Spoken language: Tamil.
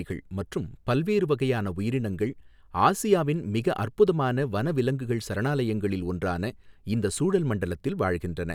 மற்றும் பல்வேறு வகையான உயிரினங்கள் ஆசியாவின் மிக அற்புதமான வனவிலங்குகள் சரணாலயங்களில் ஒன்றான இந்தச் சூழல் மண்டலத்தில் வாழ்கின்றன.